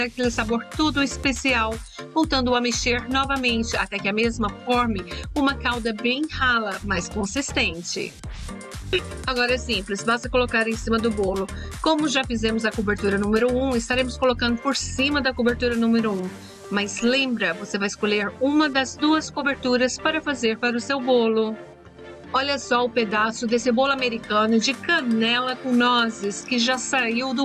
aquele sabor todo especial, voltando a mexer novamente até que a mesma forme uma calda bem rala, mas consistente. Agora é simples, basta colocar em cima do bolo. Como já fizemos a cobertura número 1, um, estaremos colocando por cima da cobertura número 1. Um. Mas lembra, você vai escolher uma das duas coberturas para fazer para o seu bolo. Olha só o pedaço desse bolo americano de canela com nozes que já saiu do